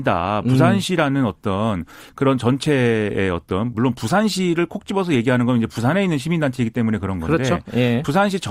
아니다. 음. 부산시라는 음. 어떤 그런 전체의 어떤 물론 부산시를 콕 집어서 얘기하는 건 이제 부산에 있는 시민 단체이기 때문에 그런 거죠. 그렇죠. 네. 예. 부산시